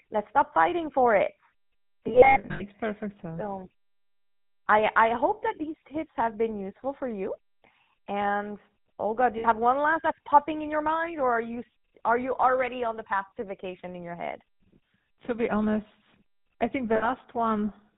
Let's stop fighting for it. The end. Makes perfect sense. So, I, I hope that these tips have been useful for you. And Olga, oh do have one last that's popping in your mind, or are you are you already on the path to vacation in your head? To be honest, I think the last one,